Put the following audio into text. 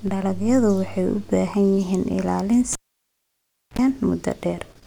Dalagyadu waxay u baahan yihiin ilaalin hayaan muddo dheer.